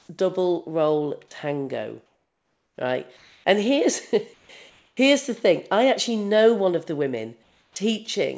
double role tango, right? And here's, here's the thing I actually know one of the women teaching